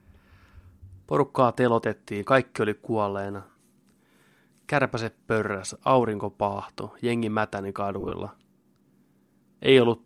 Porukkaa telotettiin, kaikki oli kuolleena. Kärpäset pörräs, aurinko paahto, jengi mätäni kaduilla. Ei ollut